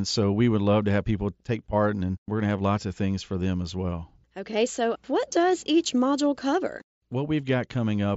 so we would love to have people take part, and we're going to have lots of things for them as well. Okay, so what does each module cover? What we've got coming up